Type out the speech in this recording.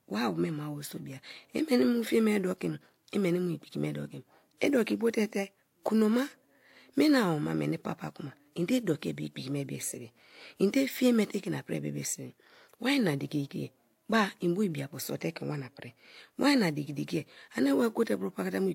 wa awoma wo so bia imini mu fire me dokim iniini mu igbiki me dokin idoki bote te kunoma mina woma meni pa-apa kuma err di i dokia be igbiki me bu sibi? Ende fie me te i ke ina prii me bu sibi wa ina diki diki ba en bo ibia pa so ba ani wa wa gote bro paka te mu